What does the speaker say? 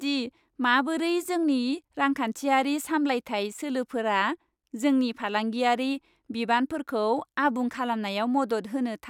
माबोरै जोंनि रांखान्थियारि सामलायथाय सोलोफोरा जोंनि फालांगियारि बिबानफोरखौ आबुं खालामनायाव मदद होनो